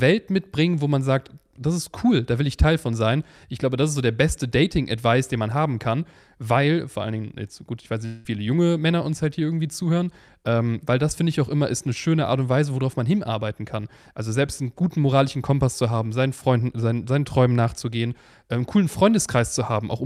Welt mitbringen, wo man sagt, das ist cool, da will ich Teil von sein. Ich glaube, das ist so der beste Dating-Advice, den man haben kann, weil, vor allen Dingen, jetzt gut, ich weiß viele junge Männer uns halt hier irgendwie zuhören, ähm, weil das finde ich auch immer ist eine schöne Art und Weise, worauf man hinarbeiten kann. Also selbst einen guten moralischen Kompass zu haben, seinen Freunden, seinen, seinen Träumen nachzugehen, ähm, einen coolen Freundeskreis zu haben, auch